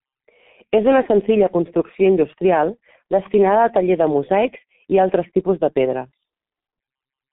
És una senzilla construcció industrial destinada a taller de mosaics i altres tipus de pedres.